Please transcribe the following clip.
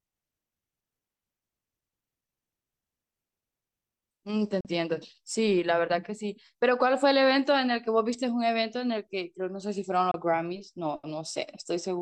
Mm, te entiendo. Sí, la verdad que sí. Pero ¿cuál fue el evento en el que vos viste? un evento en el que, creo, no sé si fueron los Grammys, no, no sé, estoy segura,